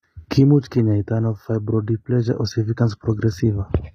Ki much ke nyoitono fibrodysplasia ossificans progressiva?